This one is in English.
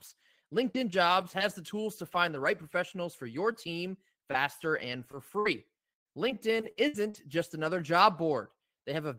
LinkedIn Jobs has the tools to find the right professionals for your team faster and for free. LinkedIn isn't just another job board. They have a